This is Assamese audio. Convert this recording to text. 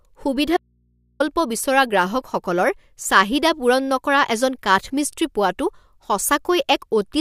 সুবিধাজনক বিকল্প বিচৰা গ্ৰাহকসকলৰ চাহিদা পূৰণ নকৰা এজন কাঠমিস্ত্ৰী পোৱাটো সঁচাকৈ এক